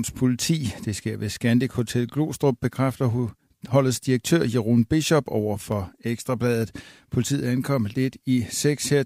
politi. Det sker ved Scandic Hotel Glostrup, bekræfter holdets direktør Jeroen Bishop over for Ekstrabladet. Politiet ankom lidt i 6 her